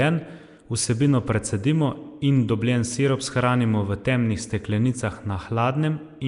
vsebino precedimo in dobljen sirup shranimo v temnih steklenicah na hladnem